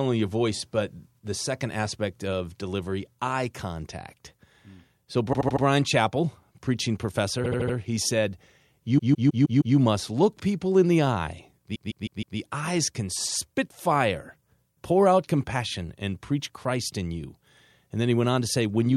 only your voice, but the second aspect of delivery eye contact. Mm. So, Bryan Chapell, preaching professor, he said, You must look people in the eye. The eyes can spit fire pour out compassion and preach Christ in you. And then he went on to say, When you